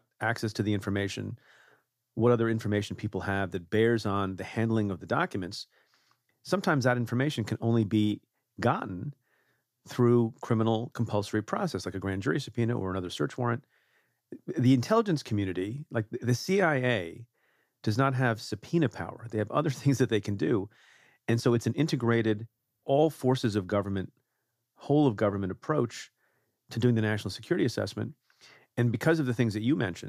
access to the information, what other information people have that bears on the handling of the documents, sometimes that information can only be gotten through criminal compulsory process like a grand jury subpoena or another search warrant the intelligence community like the cia does not have subpoena power they have other things that they can do and so it's an integrated all forces of government whole of government approach to doing the national security assessment and because of the things that you mentioned